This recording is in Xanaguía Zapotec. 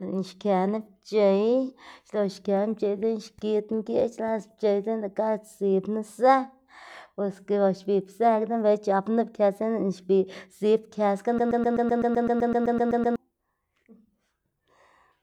lëꞌná xkëná pc̲h̲ey xlox xkëna pc̲h̲ey xgidná geꞌc̲h̲ las pc̲h̲ey dzekna lëꞌ ga sdzibná zë bos xlox xbib zë dela c̲h̲apná nup kës dzekna lëꞌna xbib sdzib kës ga